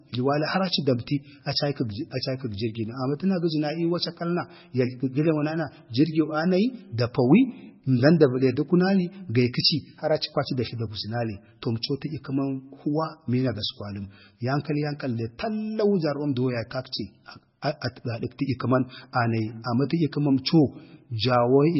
jluwali har aci damti acaykək acaykag jirginəm amma təna gə jənai ii wacakal na ya gə jlawunai na jirgiw anayi da pawi, əmdan davəla kə kunali gee kə ci har aci kwaci da tli dagwzənali, to əmco tədyə kəman huwa mina gaskwalam. yankal yankal de talla wujarramdo yay kakci gadak tədyəkəmamco jawoo ii